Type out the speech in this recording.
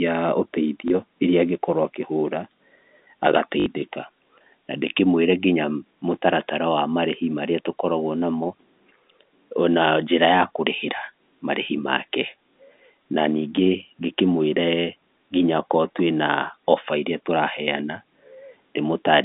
cia ũteithio iria angĩkorwo akĩhũra agateithĩka na ndĩkĩmwire nginya mũtaratara wa marĩhi marĩa tũkoragwo namo ona njĩra ya kũrĩhĩra marĩhi make. Na ningĩ ngĩkĩmwĩre nginya okorwo twina offer iria tũraheana ndĩmũtarĩrie